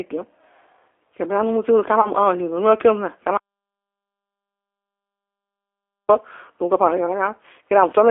migeiy ũkiom. Amem ana umute uru koniin onuma akiom zina kana kua poneghe onogho ami kedio ami utuonom